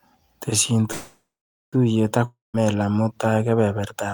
Tesyi tuiyet ak Pamela mutai kebebertap